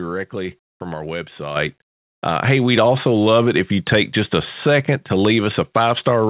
directly from our website. Uh, hey, we'd also love it if you take just a second to leave us a five star